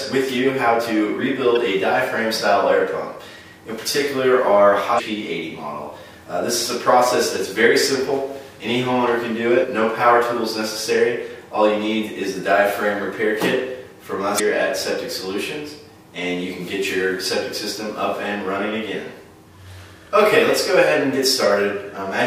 with you how to rebuild a diaphragm style air pump, in particular our Hiblow HP80 model. Uh, this is a process that's very simple. Any homeowner can do it, no power tools necessary. All you need is the diaphragm repair kit from us here at Septic Solutions and you can get your septic system up and running again. Okay, let's go ahead and get started. Um, as